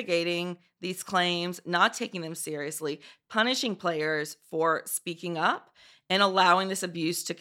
investigating these claims, not taking them seriously, punishing players for speaking up, and allowing this abuse to